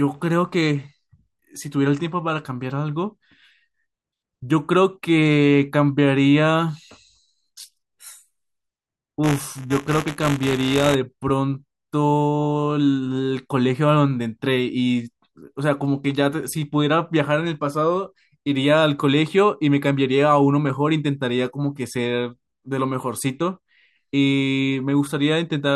creo que si tuviera el tiempo para cambiar algo, yo creo que cambiaría Uf, yo creo que cambiaría de pronto el colegio a donde entré y, o sea, como que ya te- si pudiera viajar en el pasado, iría al colegio y me cambiaría a uno mejor, intentaría como que ser de lo mejorcito y me gustaría intentar